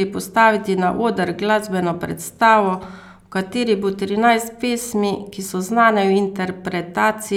postaviti na oder glasbeno predstavo, v kateri bo trinajst pesmi, ki so znane v interpretacijah